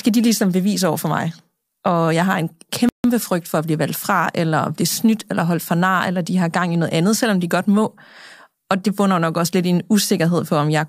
skal de ligesom bevise over for mig. Og jeg har en kæmpe frygt for at blive valgt fra, eller blive snydt, eller holdt for nar, eller de har gang i noget andet, selvom de godt må. Og det bunder nok også lidt i en usikkerhed for, om jeg er